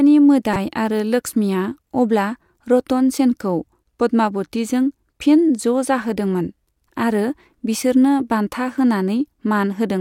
मोदाइ आरो लक्ष्मीआ अब्ला रतन सेनखौ पद्माबतिजों फिन ज' जाहोदोंमोन आरो बिसोरनो बान्था होनानै मान होदोंमोन।